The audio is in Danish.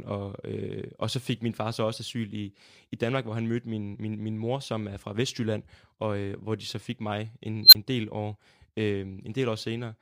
og, øh, og så fik min far så også asyl i, i Danmark, hvor han mødte min, min, min mor, som er fra Vestjylland, og øh, hvor de så fik mig en, en del år øh, en del år senere.